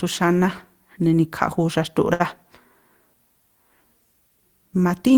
xaná, ne̱ni̱khaꞌjuu xaxtu̱ ráꞌ, ma̱tíꞌjñúú